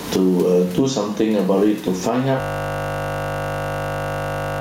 to uh do something about it to find out